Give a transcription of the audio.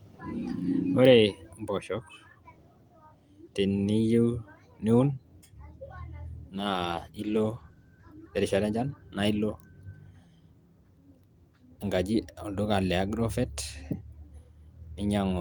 ore imposhok teniyieu niun naa ilo terishata enchan naa ilo enkaji olduka le agrovet ninyiang'u